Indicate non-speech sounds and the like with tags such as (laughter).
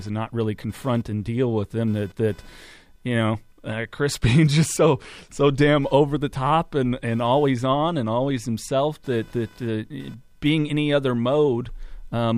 and not really confront and deal with them. That that, you know, uh, Chris (laughs) being just so so damn over the top and and always on and always himself that that uh, being any other mode uh,